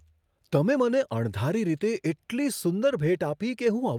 તમે મને અણધારી રીતે એટલી સુંદર ભેટ આપી કે હું